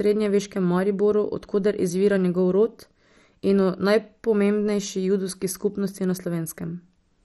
srednjeveškem Mariboru, od koder izvira njegov rod, in o najpomembnejši judovski skupnosti na Slovenskem.